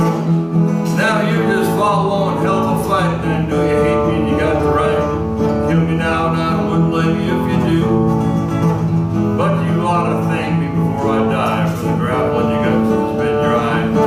I won't help